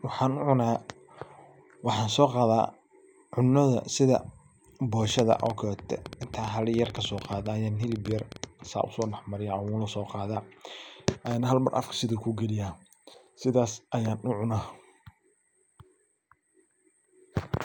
waxan ucuna, waxan soqada cunada sidha boshada o kalete, intan xalayar kasogado ayan xilib beer saa usodaxmariya, oguna sogada an xalmar afk sidhi kugaliya, sidhas ayan u cuna.